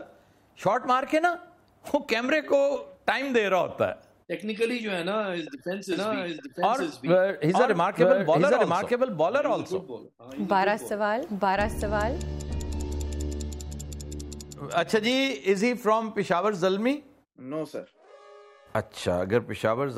shot मार के ना वो कैमरे को टाइम दे रहा होता है टेक्निकली जो है ना हिज डिफेंस इज वीक और he is a remarkable bowler also he is a good bowler 12 सवाल अच्छा जी is he from Peshawar Zalmi no sir अच्छा अगर पेशावर